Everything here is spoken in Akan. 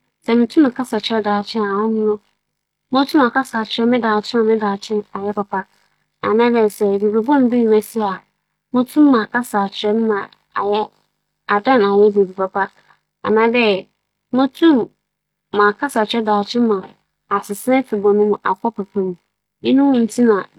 daakye nye dza yɛper kohu mbom dza etwa mu dze, nna etwa mu ewie dɛm ntsi hͻn a wͻrobͻwo hͻn daakye bi no, hͻn na mebɛpɛ dɛ menye hͻn bɛkasa na suahu a mowͻ no, medze ama hͻn ama hͻn abrabͻ no,